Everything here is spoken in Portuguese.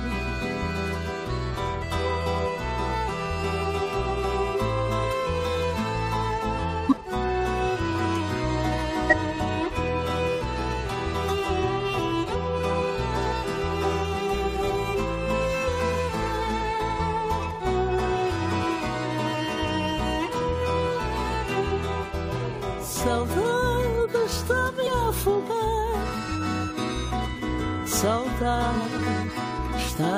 Saudade está-me a afogar Saudade está-me